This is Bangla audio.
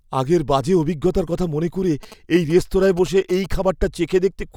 আগের বাজে অভিজ্ঞতার কথা মনে করে এই রেস্তোরাঁয় বসে এই খাবারটা চেখে দেখতে